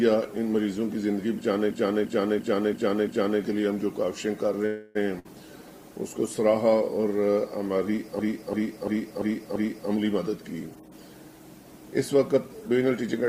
किया इन मरीजों की ज़िंदगी बचाने के लिए हम जो काविशें कर रहे हैं उसको सराहा और हमारी अमली मदद की इस वक्त डिवीजनल टीचिंग हेडकोार्टर अस्पताल मीरपुर में एक सौ पैंतालीस